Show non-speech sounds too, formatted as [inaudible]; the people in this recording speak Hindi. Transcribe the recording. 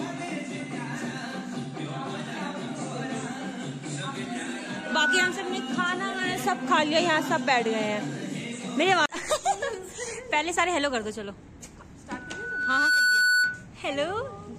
बाकी हम सब ने खाना वाना सब खा लिया यहाँ सब बैठ गए हैं मेरे [laughs] पहले सारे हेलो कर दो चलो हाँ हाँ कर दिया हेलो